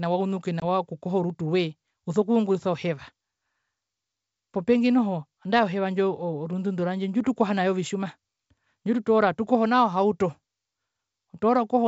nawa ukoha orutu roe uso kungurisa oheva popengi noho nandae oheva ndjo rundundura njo ondjitukoha naovitjuma ondjitutoora atukoho nao ohauto otoora okoho